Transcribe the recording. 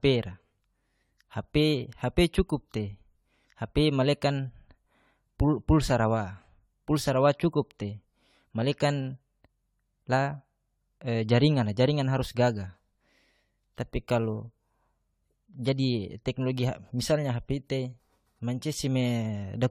ra, hp hp cukup tei hp malekan pul pulsa ra wa pulsa ra wa cukup tei malekan la e jaringan a jaringan harus gaga. tapi kalo jadi teknologia misalanya hp itei mancia si me